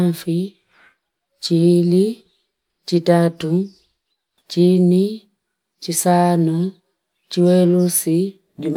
Chitamfi, chiwili, chitatu, chinne, chisaanu, chiwelusi,